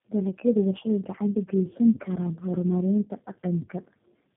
Dalagyadu waxay gacan ka geysan karaan horumarinta dhaqanka